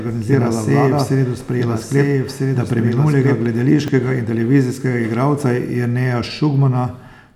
organizirala vlada, ki je na seji v sredo sprejela sklep, da preminulega gledališkega in televizijskega igralca Jerneja Šugmana